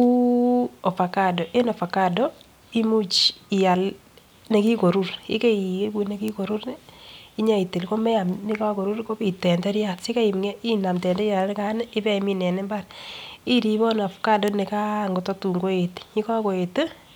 kouu ovacado, en ovacado imuch iall negigorur yegoiibu negigorur iih inyaitil komeam negagorur kobiit tenderiat, inaam tenderiat inigaan ibaimin en imbaar iribonu tenderiat inigaan kototun koet, yegagoet iih